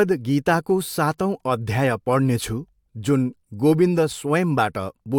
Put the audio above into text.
गीताको सातौँ अध्याय पढ्नेछु, जुन गोविन्द स्वयम्बाट